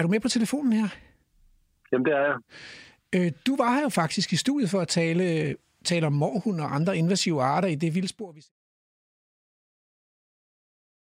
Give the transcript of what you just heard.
du med på telefonen her? Jamen, det er jeg. Øh, du var her jo faktisk i studiet for at tale, tale om morhund og andre invasive arter i det vildspor, vi sendte 11. januar i år. Og den ligger jo som